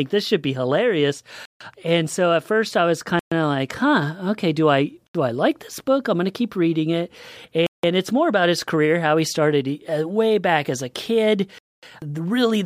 this should be hilarious, and so at first I was kind of like, huh, okay, do I do I like this book? I'm going to keep reading it, and it's more about his career, how he started uh, way back as a kid, really